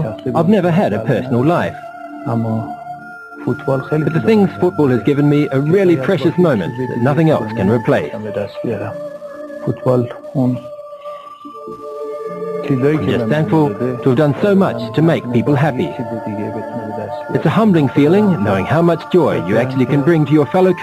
I've never had a personal life. But the things football has given me are really precious moments that nothing else can replace. I'm just thankful to have done so much to make people happy. It's a humbling feeling knowing how much joy you actually can bring to your fellow